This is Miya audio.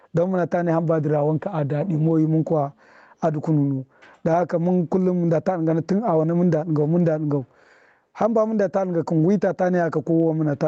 don muna ta naya hṫmba dṫ ra wanka adadi moyu mum kuwa adukununu don haka mun nda ta dṫngana tun awana mun da dṫngana tun awana mun da dṫngau mun da dṫngau hamba mum daita dṫnga kṫn wi tata naya du muna ta